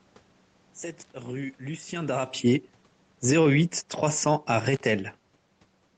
sept rue Lucien Drapier, zéro huit, trois cents à Rethel